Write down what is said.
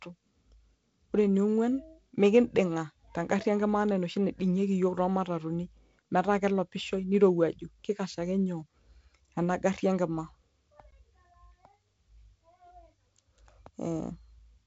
ore eniong'uan mikinding'a tengarri enkima anaa enoshi naiding'ieki iyiok tomatatuni metaa kelopishoe nirowuaju kikash ake nyoo ena garri enkima.